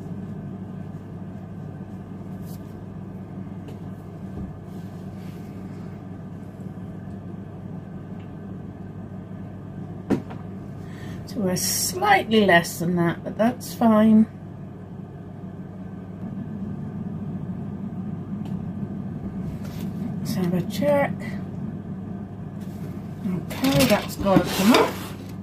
slightly less than that, but that's fine. Let's have a check. Okay, that's got to come off.